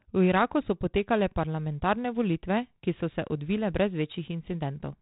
V Iraku so potekale parlamentarne volitve, ki so se odvile brez večjih incidentov.